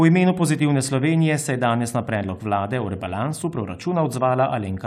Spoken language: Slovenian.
V imenu Pozitivne Slovenije se je danes na predlog vlade o rebalansu proračuna odzvala Alenka